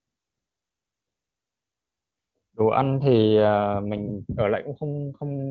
đồ ăn thì à, mình ở lại cũng không không